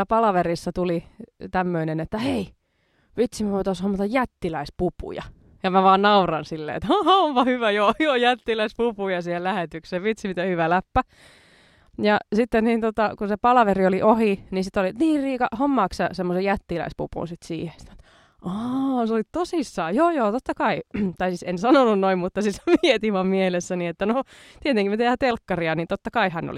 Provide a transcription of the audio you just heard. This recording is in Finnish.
palaverissa tuli tämmöinen, että hei, vitsi me voitaisiin hommata jättiläispupuja. Ja mä vaan nauran silleen, että onpa hyvä, joo, joo, jättiläispupuja siellä lähetykseen vitsi mitä hyvä läppä. Ja sitten niin tota, kun se palaveri oli ohi, niin sitten oli, niin Riika, hommaaksa semmoisen jättiläispupun sit siihen? Sitten, Aa, se oli tosissaan. Joo, joo, totta kai. tai siis en sanonut noin, mutta siis mietin vaan mielessäni, että no tietenkin me tehdään telkkaria, niin totta kai hän oli